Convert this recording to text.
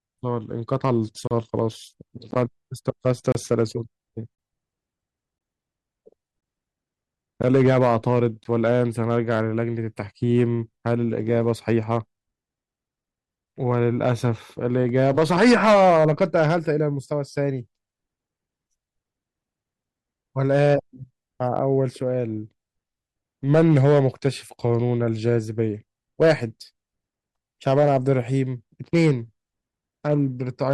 الاتصال انقطع الاتصال خلاص استقصت السلاسل هل الإجابة عطارد والآن سنرجع للجنة التحكيم هل الإجابة صحيحة وللأسف الإجابة صحيحة لقد تأهلت إلى المستوى الثاني والآن مع أول سؤال من هو مكتشف قانون الجاذبية واحد شعبان عبد الرحيم اثنين ألبرت